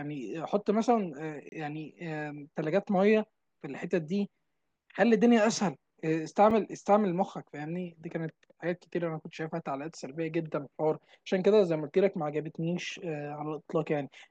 يعني حط مثلا آه، يعني ثلاجات ميه في الحتت دي خلي الدنيا اسهل إيه، استعمل استعمل مخك فاهمني دي كانت حاجات كتير انا كنت شايفها تعليقات سلبيه جدا في الحوار عشان كده زي ما قلت لك ما عجبتنيش آه، على الاطلاق يعني